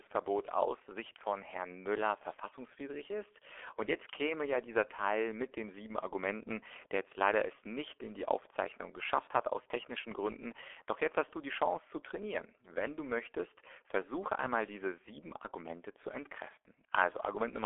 Cannabisverbot aus Sicht von Herrn Müller verfassungswidrig ist. Und jetzt käme ja dieser Teil mit den sieben Argumenten, der jetzt leider es nicht in die Aufzeichnung geschafft hat aus technischen Gründen. Doch jetzt hast du die Chance zu trainieren. Wenn du möchtest, versuche einmal diese sieben Argumente zu entkräften. Also Argument